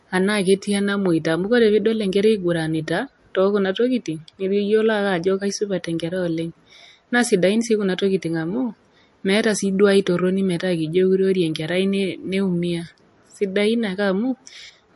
anaa nabo etii enamwoita. Amu ore pee idol enkerai eiguranita too kuna tokitin, niyiolou ake ajo kaisupat enkerai oleng'. Naa sidain sii kuna tokitin oleng' amuu meeta sii duo ai toroni metaa kijo eurori enkerai neumia, sidain ake amu